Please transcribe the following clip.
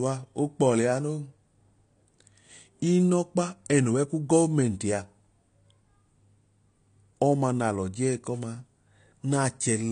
okpọ liya non. Inọkpa ẹnoo wẹ ku gọmẹntia ọma naalọ je ẹkọmaa n'achẹlẹwa